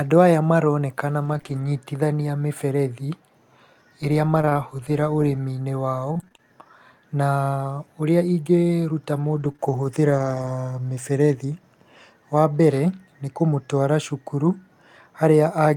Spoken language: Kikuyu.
Andũ aya maronekana makĩnyitithania mĩberethi, ĩrĩa marahũthĩra ũrĩmi-inĩ wao, na ũrĩa ingĩruta mũndũ kũhũthĩra mĩberethi, wambere nĩ kũmwatara cukuru harĩa